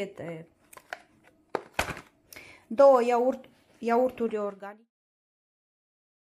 pachete, două iaurt, iaurturi organice, din astea naturale,